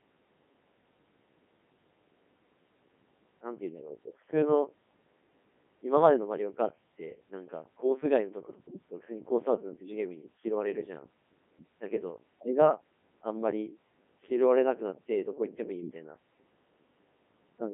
なんて言うんだろう。普通の、今までのマリオカートって、なんか、コース外のとことかに行くと、普通にコースアウトになってジュゲームに拾われるじゃん。だけど、あれがあんまり拾われなくなって、どこ行ってもいいみたいななん